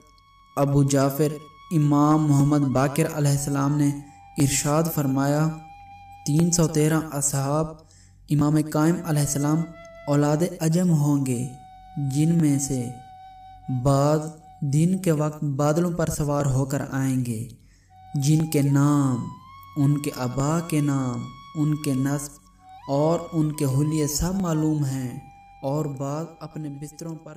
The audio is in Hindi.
अबू जाफ़िर इमाम मोहम्मद बाकर अलैहिस्सलाम ने इरशाद फरमाया तीन सौ तेरह असहाब इमाम कायम अलैहिस्सलाम औलाद अजम होंगे जिनमें से बाद दिन के वक्त बादलों पर सवार होकर आएंगे जिनके नाम उनके अबा के नाम उनके नस्ब और उनके हुलिये सब मालूम हैं और बाद अपने बिस्तरों पर